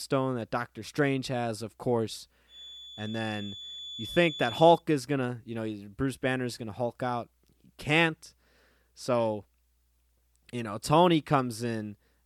stone that Doctor Strange has, of course. And then you think that Hulk is gonna, you know, Bruce Banner is gonna Hulk out. He can't. So you know, Tony comes in